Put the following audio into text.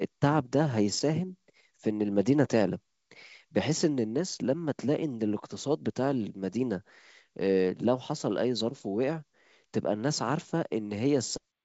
التعب ده هيساهم في ان المدينة تعلى بحيث ان الناس لما تلاقي ان الاقتصاد بتاع المدينة آه، لو حصل اي ظرف ووقع تبقى الناس عارفة ان هي السبب